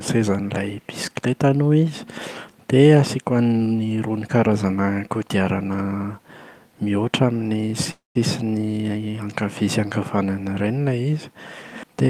sezan’ilay bisikileta aloha izy dia asiako an’irony karazana kodiarana mihoatra amin’ny sisiny ankavia sy ankavanana ireny ilay izy,